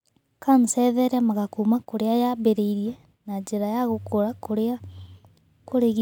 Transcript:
kanca ĩtheremaga kuuma kũrĩa yambĩrĩrie na njĩra ya gũkũra kũrĩa